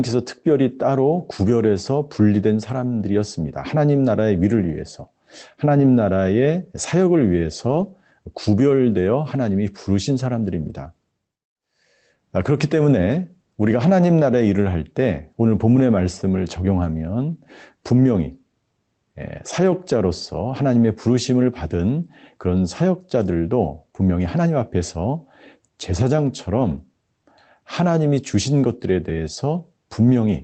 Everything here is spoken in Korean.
특별히 따로 구별해서 분리된 사람들이었습니다. 하나님 나라의 위를 위해서, 하나님 나라의 사역을 위해서 구별되어 하나님이 부르신 사람들입니다. 아, 그렇기 때문에 우리가 하나님 나라의 일을 할 때 오늘 본문의 말씀을 적용하면 분명히 예, 사역자로서 하나님의 부르심을 받은 그런 사역자들도 분명히 하나님 앞에서 제사장처럼 하나님이 주신 것들에 대해서 분명히